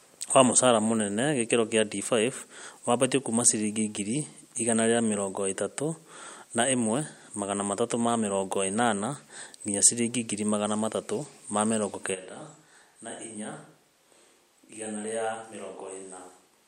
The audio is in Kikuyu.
wa mũcaara mũnene Grade D5 no wambatwo kuuma ciringi ngiri igana rĩa mĩrongo ĩthatũ na ĩmwe magana atatũ ma mĩrongo ĩnana nginya ciringi ngiri magana athatũ ma mĩrongo kenda na ĩna ĩgana rĩa mĩrongo ĩna.